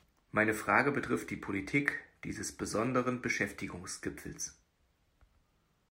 Meine Frage betrifft die Politik dieses besonderen Beschäftigungsgipfels.